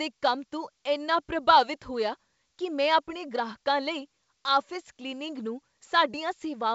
ਦੇ ਕੰਮ ਤੋਂ ਇੰਨਾ ਪ੍ਰਭਾਵਿਤ ਹੋਇਆ ਕੀ ਮੈਂ ਆਪਣੇ ਗ੍ਰਾਹਕਾਂ ਲਈ ਆਫ਼ਿਸ ਕਲੀਨਿੰਗ ਨੂੰ ਸਾਡੀਆਂ ਸੇਵਾਵਾਂ